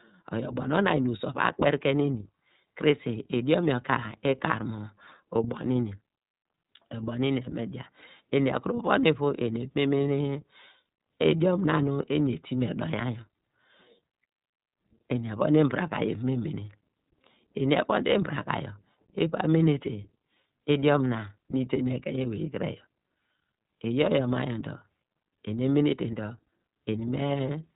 oyor onu oyan oso ova kperi ken nu eni krese idiom yor ka ikar mu ubo neni, oyor ubo nu emi eva me dia, eni ekuru voh ivu eni eva mene idiom na nu eni eti me doinya yor eni evon nbraka yor eni eva me mene, eni evonde nbraka yor eva mene te idiom na nu itenu ekein ewey kire yor, iyor yor ma yor dor eni emenete dor eni me